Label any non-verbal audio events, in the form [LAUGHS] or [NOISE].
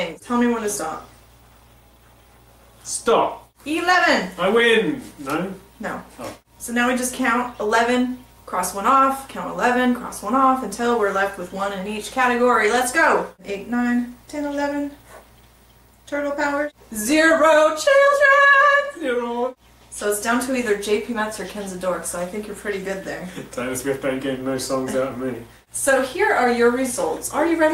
things. Tell me when to stop. Stop. 11! I win! No? No. Oh. So now we just count 11, cross one off, count 11, cross one off until we're left with one in each category. Let's go! 8, 9, 10, 11, turtle powers. Zero children! Zero. So it's down to either JP Metz or Kensadork, so I think you're pretty good there. Taylor Swift ain't getting no songs out of me. [LAUGHS] So here are your results. Are you ready